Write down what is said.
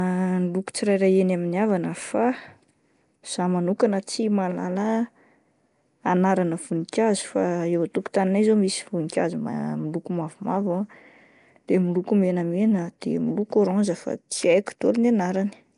ny loko tsirairay eny amin'ny avana fa zah manokana tsy mahalala anarana voninkazo fa eo an-tokotaninay zao misy voninkazo ma-miloko mavomavo ah, de miloko menamena de miloko ôranzy fa tsy haiko daholo ny anarany.